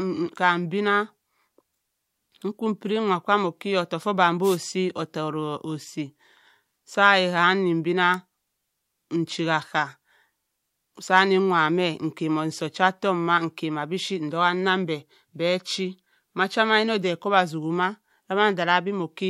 ebinna nnku piri nwa kwaam okke ottoku fo obam bo osi ottewott osi sa-a kwam nn-edinna e’ chikki aka sa nni ewowa me be achi amm ocha mayin oday ekowazi maa ka man moki